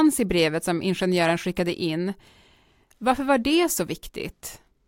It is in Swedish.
i brevet som ingenjören skickade in. Varför var det så viktigt?